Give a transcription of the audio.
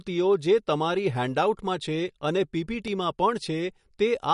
જે તમારી હેન્ડઆઉટમાં છે અને પીપીટીમાં પણ છે તે